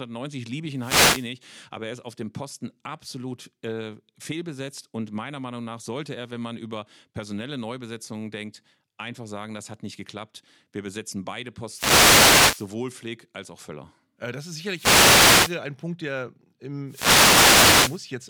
1990 liebe ich ihn heiß und innig, aber er ist auf dem Posten absolut äh, fehlbesetzt und meiner Meinung nach sollte er, wenn man über personelle Neubesetzungen denkt, einfach sagen, das hat nicht geklappt. Wir besetzen beide Posten neu, sowohl Flick als auch Völler. Äh, das ist sicherlich ohne Frage ein Punkt, der im, im Kopf sein muss jetzt